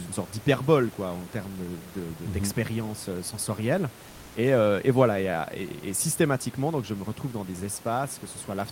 une sorte d'hyperbole quoi en termes mhm. d'expérience de, euh, sensorielle et, euh, voilà et, systématiquement donc je me retrouve dans des espaces que ce soit